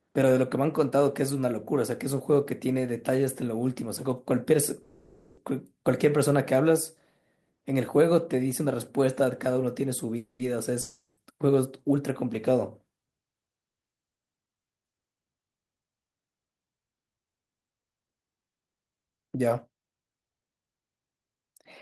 Pero de lo que me han contado que es una locura, o sea, que es un juego que tiene detalles hasta lo último. O sea, cu- cualquier, s- cu- cualquier persona que hablas en el juego te dice una respuesta, cada uno tiene su vida, o sea, es juego es ultra complicado. Ya.